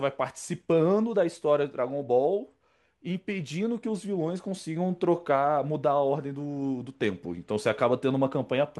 vai participando da história do Dragon Ball, impedindo que os vilões consigam trocar, mudar a ordem do, do tempo. Então você acaba tendo uma campanha